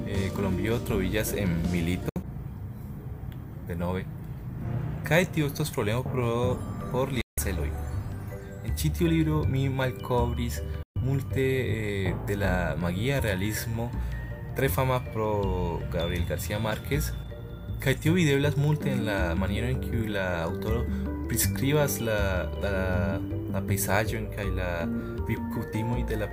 eh, trovillas en milito 9 kaj estos problemas pro por lia En el libro mi mal cobris multe eh, de la magia realismo tres famas pro Gabriel García Márquez kaj tio videblas multe en la manera en que la autor prescribas la la, la en la la y de la